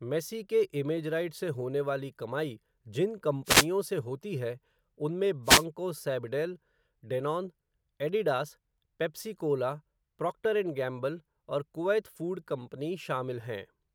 Messi के image rights से होने वाली कमाई, जिन कंपनियों से होती है, उनमें, Banco Sabadell, Danone, Adidas, Pepsi Cola, Procter and Gamble, और कुवैत फ़ूड कंपनी शामिल हैं.